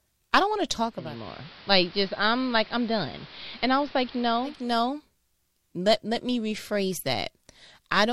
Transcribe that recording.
I don't want to talk about this anymore. Like just I'm like I'm done. And I was like, no. Let let me rephrase that. I